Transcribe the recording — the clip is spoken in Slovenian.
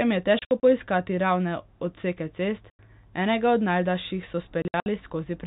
je težko poiskati ravne odseke cest, enega od najdaljših so speljali skozi